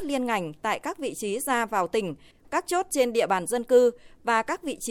liên ngành tại các vị trí ra vào tỉnh, các chốt trên địa bàn dân cư và các vị